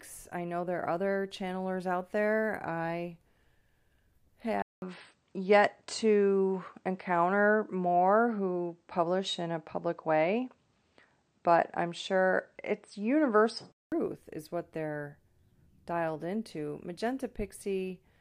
I know there are other channelers out there. I have yet to encounter more who publish in a public way but I'm sure it's universal truth is what they're dialed into. Magenta Pixie